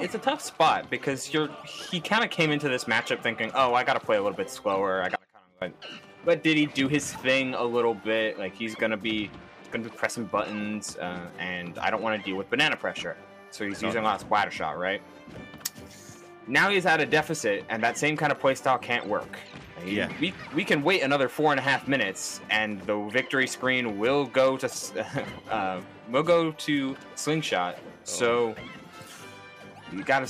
it's a tough spot because you're he kind of came into this matchup thinking, oh, I got to play a little bit slower. I got like, but did he do his thing a little bit? Like he's gonna be gonna be pressing buttons, uh, and I don't want to deal with banana pressure. So he's using a lot of splatter shot, right? Now he's at a deficit, and that same kind of playstyle can't work. Yeah. We, we can wait another four and a half minutes, and the victory screen will go to uh, will go to Slingshot. Oh. So you got to